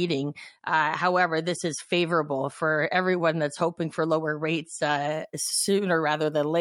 meeting. Uh, however, this is favorable for everyone that's hoping for lower rates uh, sooner rather than